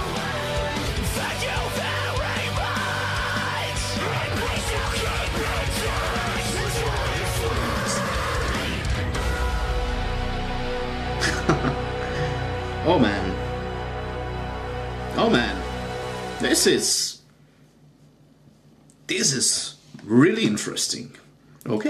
Oh man. Oh man. This is... This is really interesting. Okay,